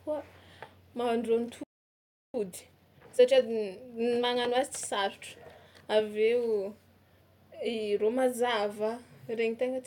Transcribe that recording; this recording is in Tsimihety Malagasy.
koa mahandro atody, satria n- n- magnano azy tsy sarotro avy eo i romazava, regny tegna